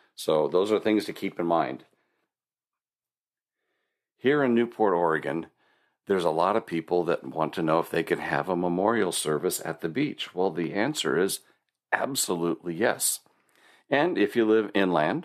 So, those are things to keep in mind. Here in Newport, Oregon, there's a lot of people that want to know if they can have a memorial service at the beach. Well, the answer is absolutely yes. And if you live inland